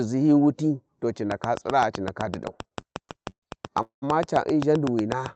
hi wuti to ci ndaka tsiraa ci ndaka didau amona ca u`n ghandiwing to